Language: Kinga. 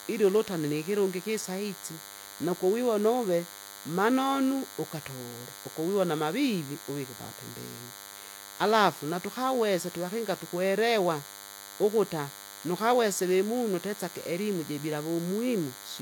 Ili uliutane nikilungi ikisaizi, nauku wiwona uwe, manonu ukatule, ukuwiwona mavivi uvike papembeni. Alafu natukawese twivakinga tukwerewa! ukuta nukawese vimunu utesake elimu ijbila wumuhimu, sio